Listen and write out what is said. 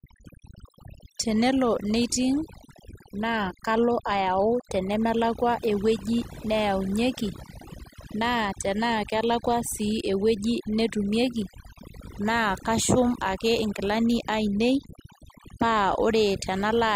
tenelo neiting ,naa kalo ayau tenemelakua ewueji neyaunyieki, naa tenaa kelakua sii ewueji netumieki naa kashum ake inkilani ainei, naa ore tenalo